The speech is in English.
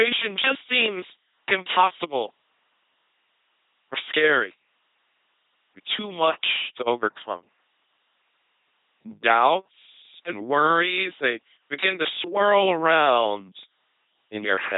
just seems impossible or scary or too much to overcome. And doubts and worries, they begin to swirl around in your head.